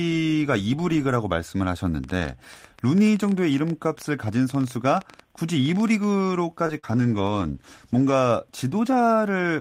2부 리그라고 말씀을 하셨는데 루니 정도의 이름값을 가진 선수가 굳이 2부 리그로까지 가는 건 뭔가 지도자를